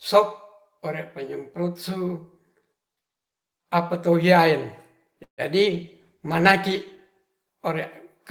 sop ore payung apetowiaen, jadi manaki ore